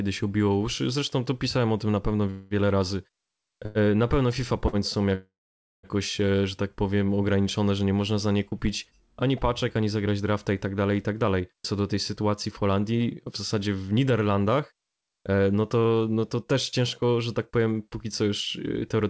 kiedyś ubiło. uszy. Zresztą to pisałem o tym na pewno wiele razy. E, na pewno FIFA Points są jakoś, e, że tak powiem, ograniczone, że nie można za nie kupić ani paczek, ani zagrać drafta i tak dalej, i tak dalej. Co do tej sytuacji w Holandii, w zasadzie w Niderlandach, E, no to, no to też ciężko, że tak powiem, póki co już y,